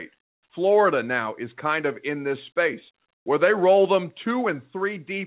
Florida now is kind of in this space where they roll them two and three deep